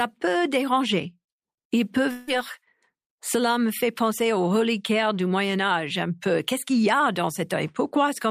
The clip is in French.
peut déranger. Ils peuvent dire cela me fait penser aux reliquaire du Moyen Âge un peu. Qu'est-ce qu'il y a dans cet œil Pourquoi est-ce qu'on